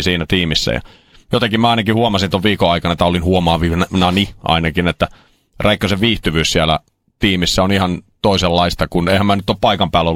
siinä tiimissä. Ja jotenkin mä ainakin huomasin tuon viikon aikana, että olin niin ainakin, että Räikkösen viihtyvyys siellä tiimissä on ihan toisenlaista, kun eihän mä nyt ole paikan päällä